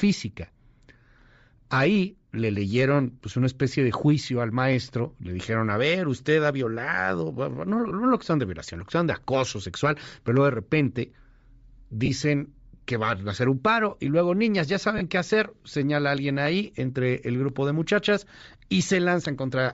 física. Ahí le leyeron pues una especie de juicio al maestro, le dijeron, a ver, usted ha violado, no, lo que son de violación, lo que son de acoso sexual, pero luego de repente dicen que van a hacer un paro y luego niñas ya saben qué hacer, señala alguien ahí entre el grupo de muchachas y se lanzan contra